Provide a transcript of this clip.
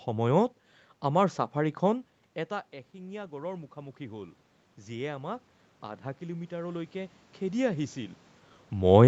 সময়ত, আমাৰ ছাফাৰীখন এটা এশিঙীয়া গঁড়ৰ মুখামুখি হ’ল, যিয়ে আমাক আধা কিলোমিটাৰলৈকে খেদি আহিছিল। মই